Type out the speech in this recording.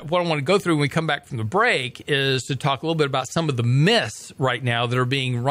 what I want to go through when we come back from the break is to talk a little bit about some of the myths right now that are being